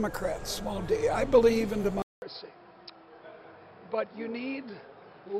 Democrat, small d. I believe in democracy. But you need